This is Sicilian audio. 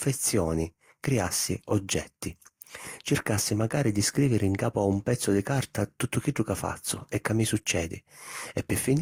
cunfezioni criassi oggetti. Circassi macari di scrìviri ncapu a un pezzu di carta tuttu chiddu ca fazzu e ca mi succedi e pi finiri